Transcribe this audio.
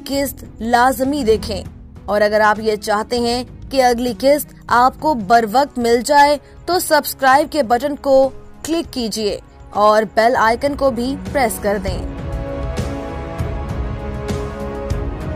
किस्त लाजमी देखें और अगर आप ये चाहते हैं कि अगली किस्त आपको बर वक्त मिल जाए तो सब्सक्राइब के बटन को क्लिक कीजिए और बेल आइकन को भी प्रेस कर दें